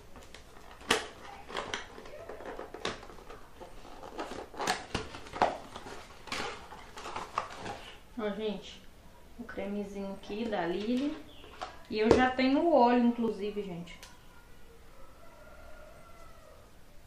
Ó, gente, o cremezinho aqui da Lilia. E eu já tenho o óleo, inclusive, gente.